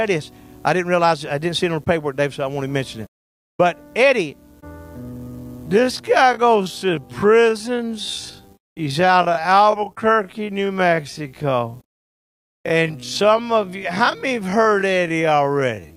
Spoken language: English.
it is. I didn't realize, I didn't see it on the paperwork, Dave, so I want to mention it. But Eddie, this guy goes to prisons. He's out of Albuquerque, New Mexico. And some of you, how many have heard Eddie already?